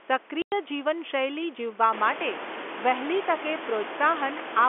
સક્રિય જીવનશૈલી જીવવા માટે વહેલી તકે પ્રોત્સાહન